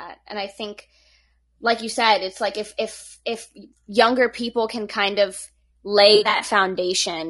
that. And I think, like you said, it's like if, if, if younger people can kind of lay that foundation